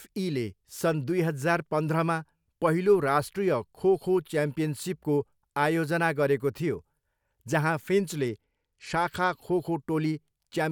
सन् दुई हजार पन्ध्रमा पहिलो राष्ट्रिय खो खो च्याम्पियनसिपको आयोजना गरेको थियो, जहाँ फिन्चले शाखा खो खो टोली